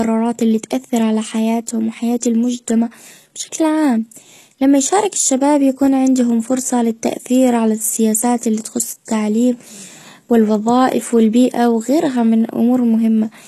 القرارات اللي تؤثر على حياتهم وحياة المجتمع بشكل عام. لما يشارك الشباب يكون عندهم فرصة للتأثير على السياسات اللي تخص التعليم والوظائف والبيئة وغيرها من أمور مهمة